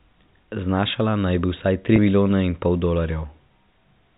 Znašala naj bi vsaj tri milijone in pol dolarjev.